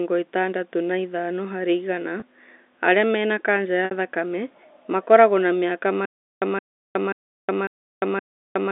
ĩtandatũ na ithano harĩ igana arĩa mena kanja thakame makoragwo na mĩaka